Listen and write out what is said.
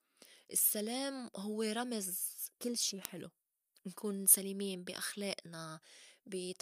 السّلام هوّ رمز كل شي حلو، نكون سليمين بي أخلِائنا، بي